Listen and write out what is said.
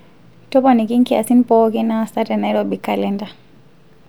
toponiki nkiasin pooki naasa te nairobi kalenda